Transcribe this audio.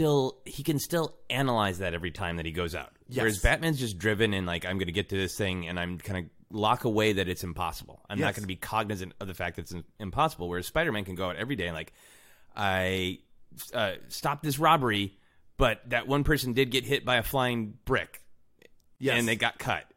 still he can still analyze that every time that he goes out. Yes. Whereas Batman's just driven and like I'm going to get to this thing and I'm kind of lock away that it's impossible. I'm yes. not going to be cognizant of the fact that it's impossible. Whereas Spider-Man can go out every day and like I uh, stopped this robbery, but that one person did get hit by a flying brick. Yes. And they got cut.